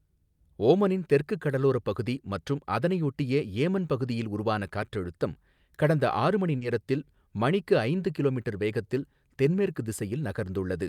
ஓமனின் தெற்குக் கடலோரப்பகுதி மற்றும் அதனையொட்டிய ஏமன் பகுதியில் உருவான காற்றழுத்தம், கடந்த ஆறு மணி நேரத்தில் மணிக்கு ஐந்து கிலோமீட்டர் வேகத்தில் தென்மேற்கு திசையில் நகர்ந்துள்ளது.